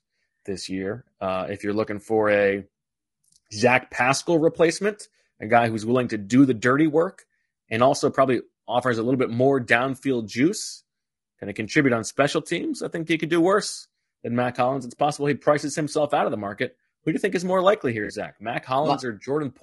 this year. Uh, if you're looking for a Zach Pascal replacement, a guy who's willing to do the dirty work and also probably offers a little bit more downfield juice, kind of contribute on special teams, I think he could do worse than Mack Hollins. It's possible he prices himself out of the market who do you think is more likely here, Zach? Mack Hollins well, or Jordan